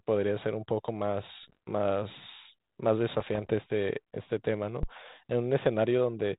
podría hacer un poco más, más, más desafiante este, este tema, ¿no? En un escenario donde